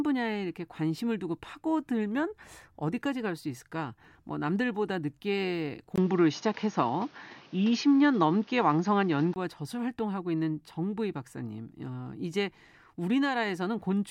분야에 이렇게 관심을 두고 파고들면 어디까지 갈 수 있을까? 뭐 남들보다 늦게 공부를 시작해서 20년 넘게 왕성한 연구와 저술 활동하고 있는 정부희 박사님. 어, 이제 우리나라에서는 곤충을